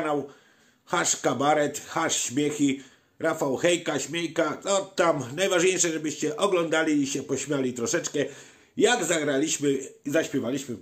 kanał. Hasz kabaret, hasz śmiechy. Rafał Hejka, Śmiejka, no tam najważniejsze, żebyście oglądali i się pośmiali troszeczkę, jak zagraliśmy i zaśpiewaliśmy